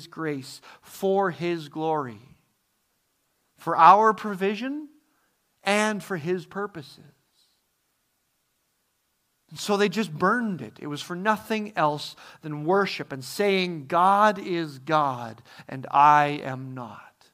grace for His glory, for our provision and for His purposes. And so they just burned it. It was for nothing else than worship and saying, God is God and I am not.